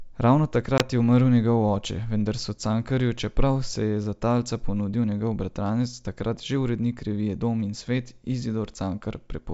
Ravno takrat je umrl njegov oče, vendar so Cankarju, čeprav se je za talca ponudil njegov bratranec, takrat že urednik revije Dom in svet, Izidor Cankar,